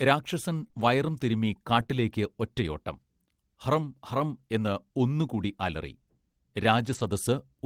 രാക്ഷസൻ വയറും തിരുമ്മി കാട്ടിലേക്ക് ഒറ്റയോട്ടം ഹ്റം ഹ്റം എന്ന് ഒന്നുകൂടി അലറി രാജസദസ്സ്